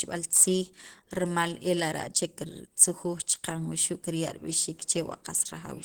q'axb'al tziij rimal e lara' chek kirya' rib'ixiik wuxu' ritzujsiik wuxu' kirya' rib'ixiik chewa' qas rajawxiik.